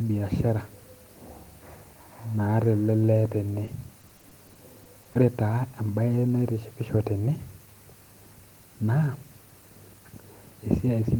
enabiashara naata elelee tene ore taa embae naitishipisho tene na esiaia